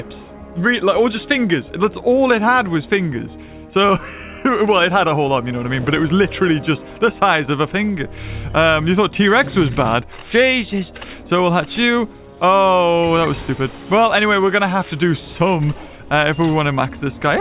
Re like, or just fingers. That's all it had was fingers. So, well, it had a whole arm, you know what I mean? But it was literally just the size of a finger. Um, you thought T-Rex was bad. Jesus. So we'll hatch you. Oh, that was stupid. Well, anyway, we're going to have to do some uh, if we want to max this guy